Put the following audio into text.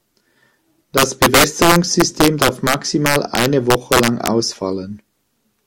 Das Bewässerungssystem darf maximal eine Woche lang ausfallen.